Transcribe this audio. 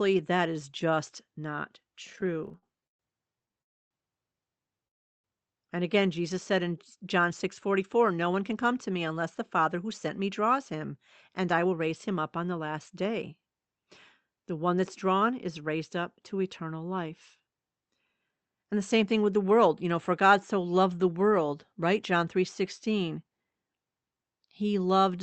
that is just not true. And again, Jesus said in John 6 44, No one can come to me unless the Father who sent me draws him, and I will raise him up on the last day. The one that's drawn is raised up to eternal life. And the same thing with the world, you know, for God so loved the world, right? John 3:16. He loved